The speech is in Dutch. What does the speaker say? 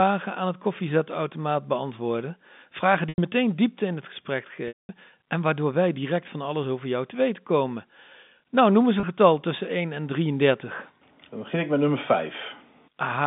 vragen aan het koffiezetautomaat beantwoorden. Vragen meteen diepte in het gesprek geven en waardoor wij direct van alles over jou te weten komen. Nou, noem ze een getal tussen 1 en 33. Dan begin ik met nummer 5. Aha,